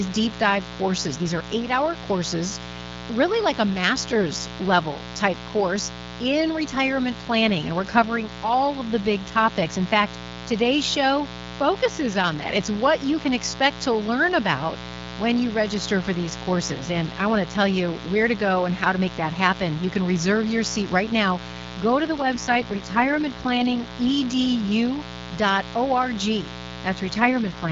deep dive courses, these are eight hour courses, really like a master's level type course in retirement planning. And we're covering all of the big topics. In fact, today's show focuses on that. It's what you can expect to learn about when you register for these courses. And I want to tell you where to go and how to make that happen. You can reserve your seat right now. Go to the website retirementplanningedu.org. That's